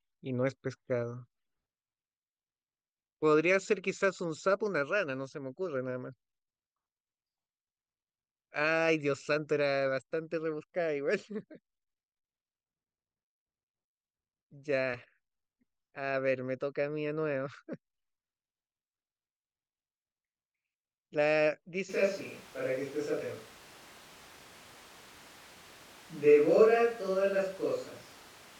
y no es pescado. Podría ser quizás un sapo, una rana, no se me ocurre nada más. Ay, Dios santo, era bastante rebuscada igual. Ya, a ver, me toca a mí de nuevo. La dice así, para que estés atento. Devora todas las cosas,